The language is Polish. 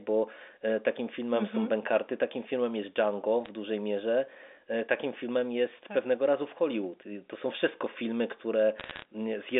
bo e, takim filmem mhm. są Benkarty, takim filmem jest Django w dużej mierze, takim filmem jest tak. pewnego razu w Hollywood. To są wszystko filmy, które z